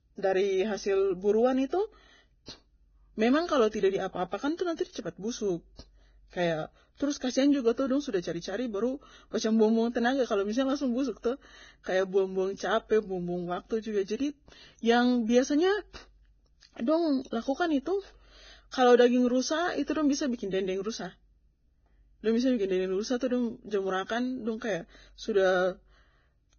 Dari hasil buruan itu memang kalo tidak di apa apakan tuh nanti de cepat busuk kaya trus kasihan juga to dong su cari cari baru macam buang buang tenaga kalo misal langsung busuk toh kaya buang buang cape buang buang waktu juga jadi yang biasanya dong lakukan itu kalo daging rusa itu dong biasa bikin dendeng rusa dong biasa bikin dendeng rusa tuh dong jemur akan dong kaya sudah